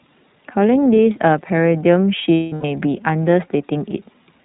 calling this a paradigm shift may be understating it